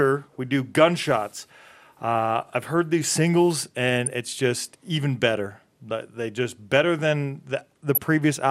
we do Gunshots. Uh, I've heard these singles, and it's just even better they just better than the, the previous